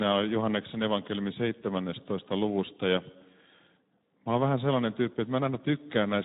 on Johanneksen evankeliumin 17. luvusta ja mä oon vähän sellainen tyyppi, että mä en aina tykkää